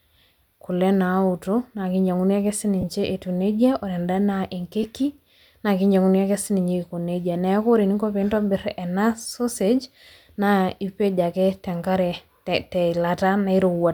kule naotok, naa kinyiankuni ake sininje etiu nejia, ore enda naa enkeki naa ekinyiankuni ake sininye etiu nejia. Neeku ore eninko peeintobir enda sosej, naa ipej ake teilata nairowua